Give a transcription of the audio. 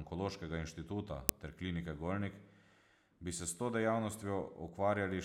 Onkološkega inštituta ter Klinike Golnik bi se s to dejavnostjo ukvarjali